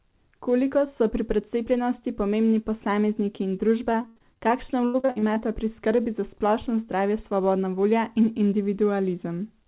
Koliko so pri precepljenosti pomembni posamezniki in družba, kakšno vlogo imata pri skrbi za splošno zdravje svobodna volja in individualizem?